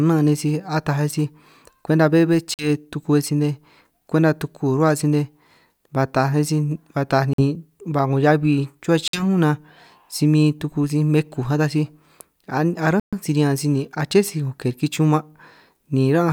kanan nej sij, ataj nej kwenta be'e be'e che tuku nej sij nej kuenta tuku rruhua nej sij nej ba taaj nej sij ba taaj ni ba 'ngo heabi chuhua chiñán únj nan, si min tuku si mekuj ataj sij arán sij riñan sij ni aché sij 'ngo ke riki chuman', ni ra'anj